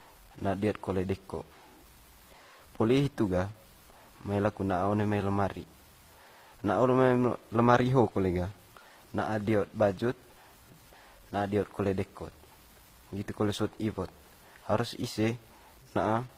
na dio'd kole deko. Poli hitu gah mai laku na'a one mai lemari. Na lemari ho kole ga na'a dio'd baju'd na'a dio'd kole deko'd, nggitu kole sot iwo't harus ise na'a